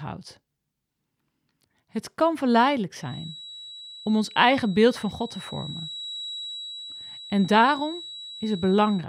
houdt. Het kan verleidelijk zijn om ons eigen beeld van God te vormen. En daarom is het belangrijk